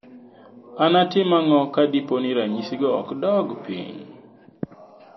Anatim ang'o ka dipo ni ranyisi go ok dog piny?